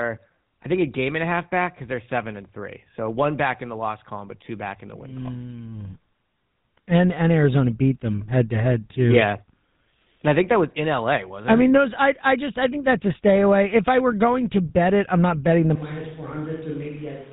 are, I think, a game and a half back because they're seven and three. So one back in the loss column, but two back in the win column. Mm and and Arizona beat them head to head too. Yeah. And I think that was in LA, wasn't it? I mean, those I I just I think that's a stay away. If I were going to bet it, I'm not betting the minus 400, so maybe I'd throw